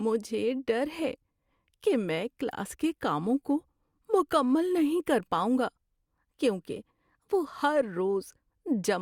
مجھے ڈر ہے کہ میں کلاس کے کاموں کو مکمل نہیں کر پاؤں گا کیونکہ وہ ہر روز جمع